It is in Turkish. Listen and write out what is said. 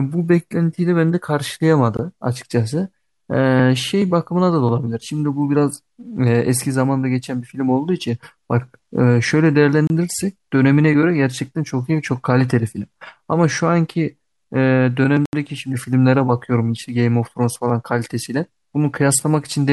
e, bu beklentiyi de bende karşılayamadı açıkçası. Ee, şey bakımına da olabilir. Şimdi bu biraz e, eski zamanda geçen bir film olduğu için bak e, şöyle değerlendirirsek dönemine göre gerçekten çok iyi, çok kaliteli film. Ama şu anki e, dönemdeki şimdi filmlere bakıyorum işte Game of Thrones falan kalitesiyle. Bunu kıyaslamak için